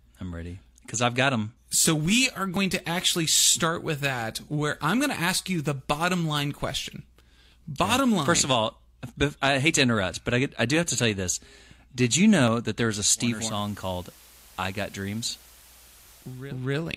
I'm ready because I've got them. So we are going to actually start with that, where I'm going to ask you the bottom line question. Bottom line. First of all, I hate to interrupt, but I, get, I do have to tell you this. Did you know that there's a Steve Wariner song called I Got Dreams? Really?